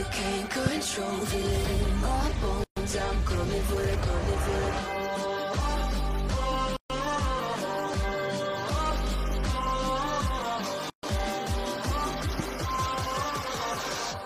you can't control it in my bones. I'm coming for it, coming for it.